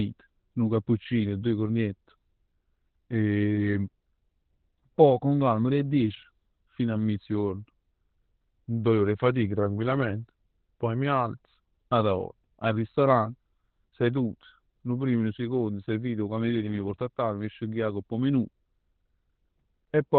Nu cappuccin, doje cornett, e poj con calma d' 'e diec fino a mezzojuorn. Doje ore 'e fatic tranquillamente. Poi mi alzo, n'ata vota. Al ristorante seduto, nu prim e nun sicond, servito, 'o cameriere mi porta a tavola, m' scelgo io a'copp 'o menù. E poj